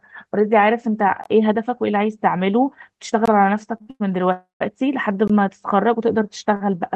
اوريدي عارف انت ايه هدفك وايه اللي عايز تعمله تشتغل على نفسك من دلوقتي لحد ما تتخرج وتقدر تشتغل بقى